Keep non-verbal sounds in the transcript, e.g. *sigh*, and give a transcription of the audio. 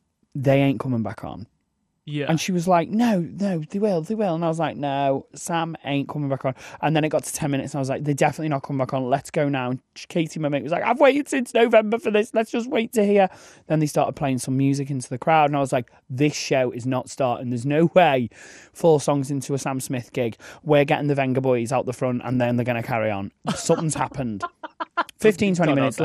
"They ain't coming back on. Yeah. And she was like, no, no, they will, they will. And I was like, no, Sam ain't coming back on. And then it got to 10 minutes and I was like, they're definitely not coming back on. Let's go now. And Katie, my mate, was like, I've waited since November for this. Let's just wait to hear. Then they started playing some music into the crowd. And I was like, this show is not starting. There's no way four songs into a Sam Smith gig, we're getting the Vengaboys out the front and then they're going to carry on. Something's happened. *laughs* 15, 20 minutes